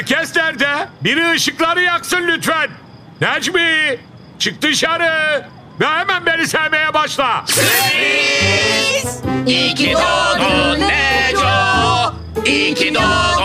herkes nerede? Biri ışıkları yaksın lütfen. Necmi, çık dışarı. Ve hemen beni sevmeye başla. Sürpriz! İyi ki doğdun Neco! İyi ki doğdun!